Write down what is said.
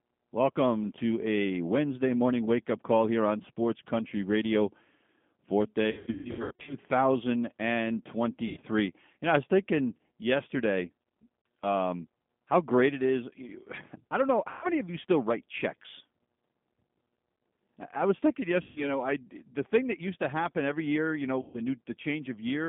Welcome to a Wednesday morning wake up call here on Sports Country Radio, fourth day of January 2023. You know, I was thinking yesterday um, how great it is. I don't know, many of you still write checks? I was thinking yesterday, I the thing that used to happen every year, you know, new the change of year,